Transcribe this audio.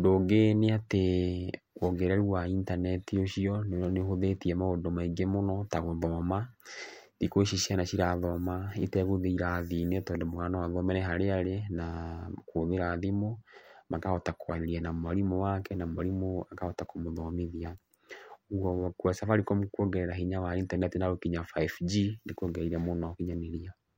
Ũndũ ũngĩ nĩ atĩ wongereru wa internet ũcio nĩ ũhũthĩtie maũndũ maingĩ mũno ta gũthoma. Thikũ ici ciana cirathoma itegũthiĩ irathi-inĩ tondũ mwana no athomere harĩa arĩ na, kũhũthĩra thimũ, makahota kwaria na mwarimũ wake na mwarimũ akahota kũmũthomithia. Ũguo Safaricom kuongerera hinya wa internet na gũkinya 5G nĩ kuongereire mũno ũkinyanĩria.